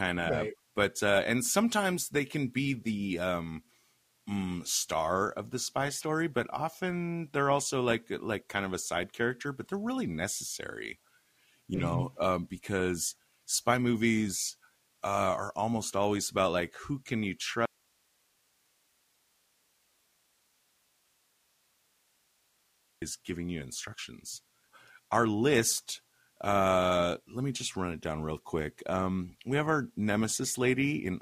kind of. Right. But, uh, and sometimes they can be the um, mm, star of the spy story, but often they're also like, like kind of a side character, but they're really necessary, you mm-hmm. know, um, because spy movies uh, are almost always about like who can you trust, is giving you instructions. Our list uh, let me just run it down real quick. Um, we have our nemesis lady in